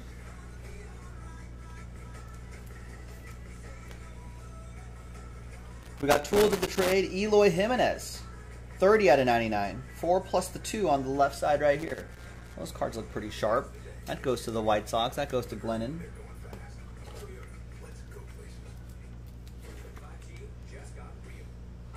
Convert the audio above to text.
We got tools of the trade, Eloy Jimenez. 30 out of 99. 4 plus the 2 on the left side right here. Those cards look pretty sharp. That goes to the White Sox. That goes to Glennon.